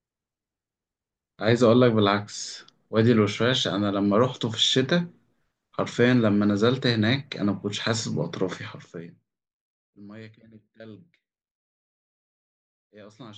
عايز أقول لك بالعكس وادي الوشواش أنا لما روحته في الشتاء حرفيا لما نزلت هناك انا ما كنتش حاسس باطرافي حرفيا الميه كانت تلج هي اصلا